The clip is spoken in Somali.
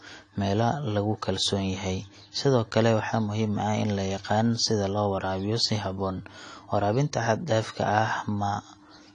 meelo lagu kalsoon yahay. Sidoo kale, waxaa muhiim ah in la yaqaan sida loo waraabiyo si habboon. Waraabinta xad-dhaafka ah